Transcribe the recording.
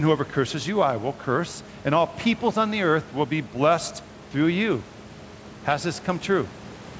whoever curses you, I will curse, and all peoples on the earth will be blessed through you. Has this come true?